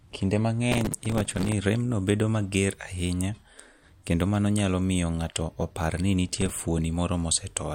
Kinde mang'eny, iwacho ni remno bedo mager ahinya, kendo mano nyalo miyo ng'ato opar ni nitie fuoni moro mosetore.